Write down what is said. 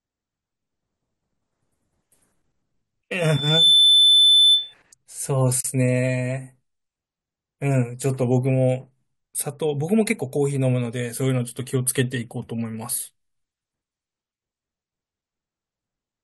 そうですね。うん。ちょっと僕も、砂糖、僕も結構コーヒー飲むので、そういうのちょっと気をつけていこうと思います。